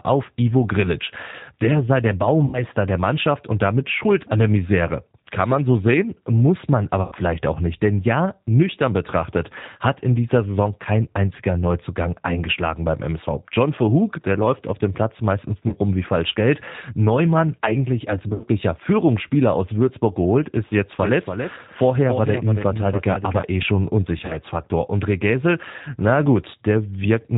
auf Ivo Grilic. Der sei der Baumeister der Mannschaft und damit schuld an der Misere. Kann man so sehen, muss man aber vielleicht auch nicht. Denn ja, nüchtern betrachtet hat in dieser Saison kein einziger Neuzugang eingeschlagen beim MSV. John Verhoog, der läuft auf dem Platz meistens nur rum wie falsch Geld. Neumann, eigentlich als möglicher Führungsspieler aus Würzburg geholt, ist jetzt verletzt. Vorher war der Innenverteidiger aber eh schon Unsicherheitsfaktor. Und Regesel, na gut, der wirkt